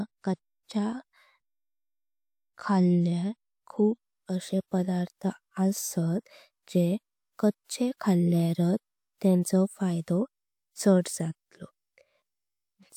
कच्चा खाण्यात खूप शे। पदार्थ आसात जे कच्चे खालयारात तेंचो फायदो चड जातलो।